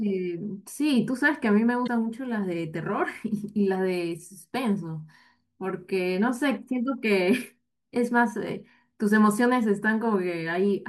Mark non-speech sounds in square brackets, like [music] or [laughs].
que, sí, tú sabes que a mí me gustan mucho las de terror [laughs] y, y las de suspenso, porque no sé, siento que [laughs] es más, eh, tus emociones están como que ahí